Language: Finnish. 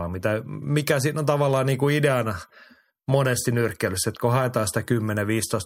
mitä, mikä siinä on tavallaan niin kuin ideana monesti nyrkkeilyssä, että kun haetaan sitä 10-15